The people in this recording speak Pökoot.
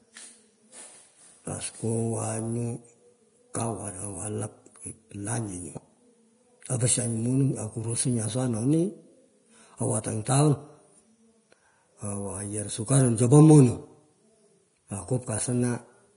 baas, kowan nyu kau, öwan lup lanchinyu. oposyan nyu moning akuresu nyu aswanoni awan tang aswan yar sukarun chepo moning, akoркaп asna